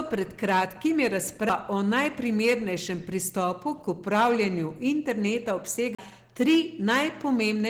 pred kratkim je razprava o najprimernejšem pristopu k upravljanju interneta obsegala tri najpomembnejše